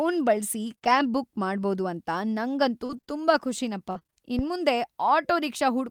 Phone ಬಳ್ಸಿ cab book ಮಾಡ್ಬೋದು ಅಂತ ನಂಗಂತೂ ತುಂಬಾ ಖುಷಿನಪ್ಪ. ಇನ್ಮುಂದೆ ಆಟೋ ರಿಕ್ಷಾ